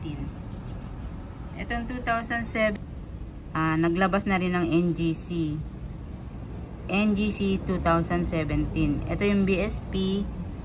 Itong 2017, uh, ah, naglabas na rin ng NGC. NGC 2017. Ito yung BSP.